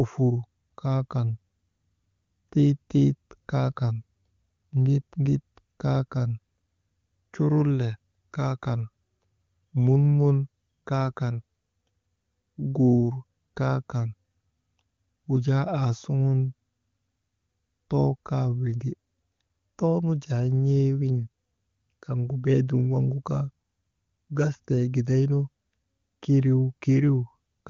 ofur kaa kan tiitii kaa kan, ŋitŋit kaa kan, culrile kaa kan, munmon kaa kan, guur kaa kan wujaa aasuŋun too kaa windi, too nu jaa n̰eewiŋ kaŋgu beedum waŋgu kaa gastee gidaynu, kiriwkiriw